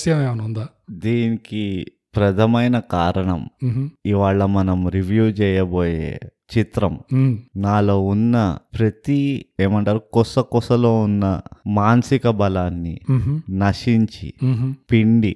ఏమైనా ఉందా దీనికి ప్రధమైన కారణం ఇవాళ మనం రివ్యూ చేయబోయే చిత్రం నాలో ఉన్న ప్రతి ఏమంటారు కొస కొసలో ఉన్న మానసిక బలాన్ని నశించి పిండి